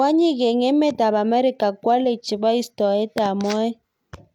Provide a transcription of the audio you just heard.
Kwonyik eng emet ab Amerika kwolei chebo istoet ab moet.